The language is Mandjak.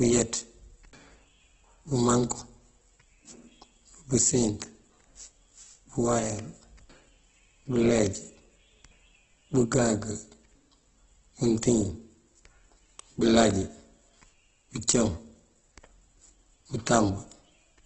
bëyaţ, bëmankuŋ, bëseenţ, bëwayar, bëleej, bëŋáaŋ, bënţin, bëlaj ací, bëcam, bëtamb